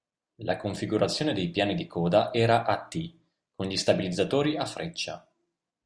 La configurazione dei piani di coda era a T, con gli stabilizzatori a freccia.